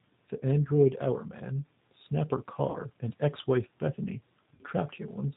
The android Hourman, Snapper Carr and ex-wife Bethany trapped here once.